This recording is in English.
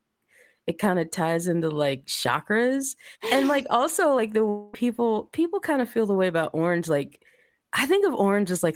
it kind of ties into like chakras and like also like the people people kind of feel the way about orange like I think of orange as like